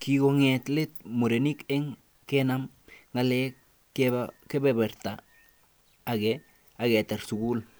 Kikong'et let murenik eng kenam ng'alek, keba kebeberta age aketar sukul